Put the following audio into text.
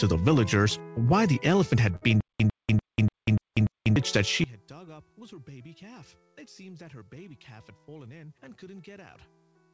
to the villagers why the elephant had been ditch that she had dug up was her baby calf. It seems that her baby calf had fallen in and couldn't get out.